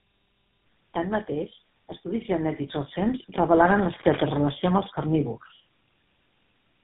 Tanmateix, estudis genètics recents revelaren l'estreta relació amb els carnívors.